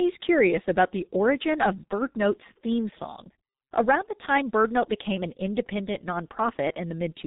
curious about the origin of BirdNote's theme song. Around the time BirdNote became an independent nonprofit in the mid